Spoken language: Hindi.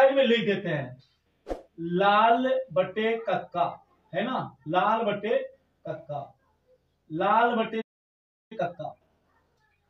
साइड में लिख देते हैं लाल बटे कक्का है ना लाल बटे कक्का लाल बटे कक्का